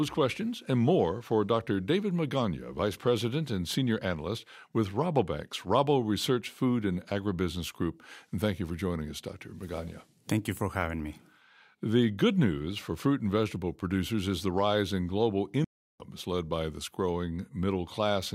questions and more for Dr. David Magana, Vice President and Senior Analyst with Rabobank's Rabo Research Food and Agribusiness Group. And thank you for joining us, Dr. Magana. Thank you for having me. The good news for fruit and vegetable producers is the rise in global incomes led by this growing middle class